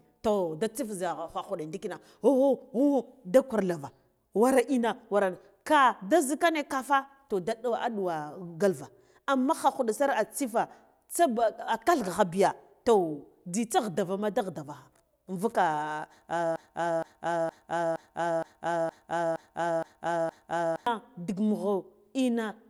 toh da tsif zaro kha khuɗe ndikina khakho khakho khokho da gwar lavi ware ina warna ka da zikana ka fa toh da aɗuwa galva amma khakuɗe sar atsita tsaba akal gakha biya toh jzitsa ghidavama da ghidava ha invuka ina dik mugho ina